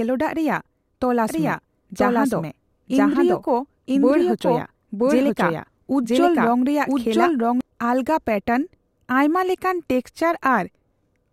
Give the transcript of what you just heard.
ᱠᱷᱮᱞᱳᱰᱟᱜ ᱨᱮᱭᱟᱜ ᱛᱚᱞᱟᱥᱢᱮ ᱡᱟᱦᱟᱫᱚ ᱤᱱᱫᱨᱤᱭᱚᱠᱚ ᱵᱟᱹᱰ ᱦᱚᱪᱚᱭᱟ, ᱡᱮᱞᱮᱠᱟ ᱩᱡᱡᱚᱞ ᱨᱚᱝ ᱨᱮᱭᱟᱜ ᱠᱷᱮᱞᱟᱜ, ᱟᱞᱜᱟ ᱯᱟᱴᱟᱨᱱ, ᱟᱭᱢᱟ ᱞᱮᱠᱟᱱ ᱴᱮᱠᱪᱟᱨ ᱟᱨ